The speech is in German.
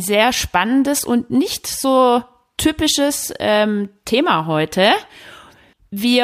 sehr spannendes und nicht so typisches ähm, Thema heute. Wir